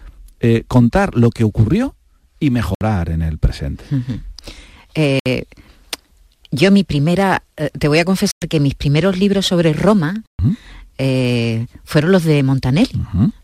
eh, contar lo que ocurrió y mejorar en el presente. Yo mi primera, eh, te voy a confesar que mis primeros libros sobre Roma eh, fueron los de Montanelli,